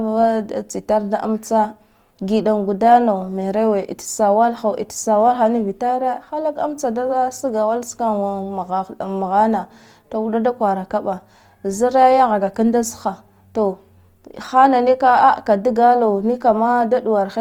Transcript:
tsi tare da amsta giɗa an guda no merowe it sawalaha it sawalaha nivitare halak amsta da sgawala tska an muhana wuɗa da kwaraka ɓa zire yahga kanda sha hana nika a ka digala nikama da ɗuwar